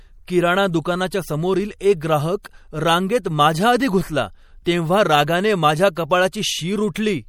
किराणा दुकानाच्या समोरील एक ग्राहक रांगेत माझ्याआधी घुसला तेव्हा रागाने माझ्या कपाळाची शीर उठली.